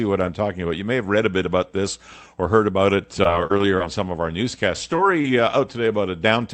what I'm talking about. You may have read a bit about this or heard about it uh, earlier on some of our newscasts. Story uh, out today about a downtown